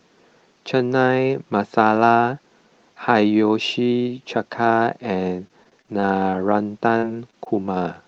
Chana Masala Hiyashi Chuka and Navratan Korma